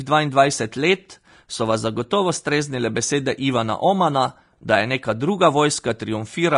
dvaindvajset let, so vas zagotovo streznile besede Ivana Omana, da je neka druga vojska triumfirala